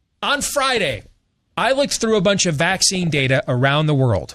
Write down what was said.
on Friday, I looked through a bunch of vaccine data around the world.